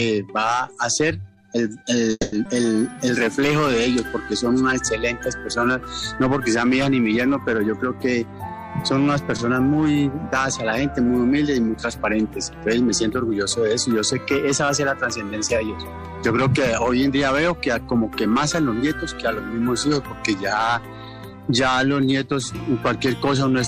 que va a hacer el, reflejo de ellos, porque son unas excelentes personas, no porque sean mías ni mi yerno pero yo creo que son unas personas muy dadas a la gente, muy humildes y muy transparentes. Entonces me siento orgulloso de eso. y Yo sé que esa va a ser la trascendencia de ellos. Yo creo que hoy en día veo que como que más a los nietos que a los mismos hijos, porque ya ya los nietos, cualquier cosa, uno